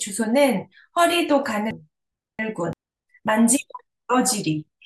주소는 허리도 가늘군, 만지고 부러지리.